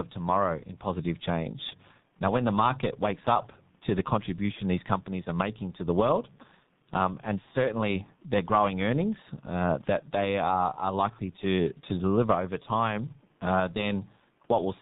of tomorrow in positive change. Now, when the market wakes up to the contribution these companies are making to the world, um, and certainly their growing earnings uh, that they are, are likely to, to deliver over time, uh, then what we'll